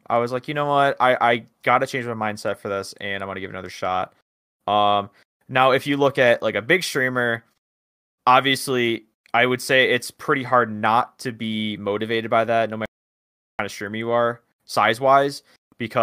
I was like, you know what? I, I gotta change my mindset for this and I'm gonna give another shot. Um, now, if you look at like a big streamer, obviously I would say it's pretty hard not to be motivated by that, no kind of streamer you are, size wise,